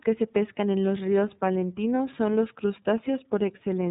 que se pescan en los ríos palentinos son los crustáceos por excelencia.